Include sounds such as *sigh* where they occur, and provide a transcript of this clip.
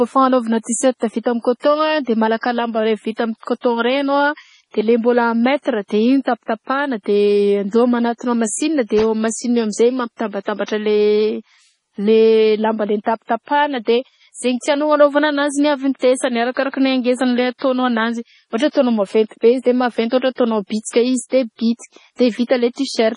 fanagnaovana tee shirt vita amy coton de malaka lamba le vita amy coton regny anao de le mbôla amy metre de igny tapatapahagna de atao manantogna masinina de eo amy masinina eo amzay mampitambatambatra anle le *hesitation* lamba le nitaptapahana de zay tianao agnaovana ananzy ny avintesany arakaraky ny angezanle ataonao ananjy ôhatra ataonao maventy be izy de maventy ôtra ataonao bitsika izy de bitsika de vita le tee shirt.